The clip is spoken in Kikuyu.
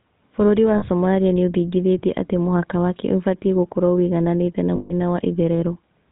Bũrũri wa Somalia nĩthingithĩtie atĩ mũhaka wake nĩubatie gũkorwo wũigananĩte na mwena wa itherero